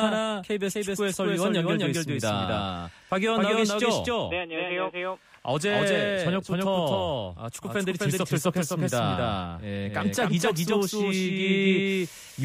박찬아 KBS 축구 해설위원 연결되어 있습니다. 박 의원 나오 계시죠? 네, 안녕하세요. 어제 저녁부터 아, 축구 팬들이 들썩들썩했습니다. 예, 깜짝 이적 소식이